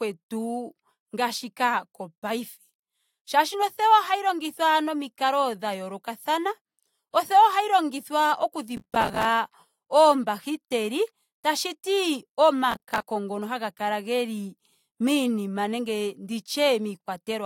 kwetu ngaashika kongaashingeyi. Molwaashoka othewa ohayi longithwa nomikalo dha yoolokathana. Othewa ohayi longithwa okudhipaga oobahiteli. tashiti omakako ngono haga kala geli miinima nenge nditye miikwatelwa